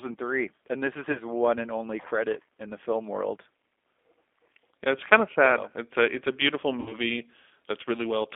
2003, and this is his one and only credit in the film world. Yeah, it's kind of sad. So. It's a it's a beautiful movie that's really well